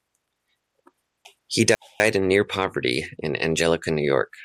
He died in near-poverty in Angelica, New York.